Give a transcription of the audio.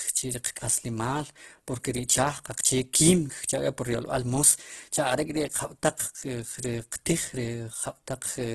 chiq k'aslimaal porque ri ichaaj qaqche ri kimico pur yolb'al moos sicha'are'k'ri' jab'taq riq tiij, ri jab'taq